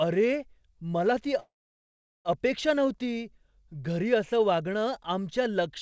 अरे, मला ती अपेक्षा नव्हती. घरी असं वागणं आमच्या लक्षात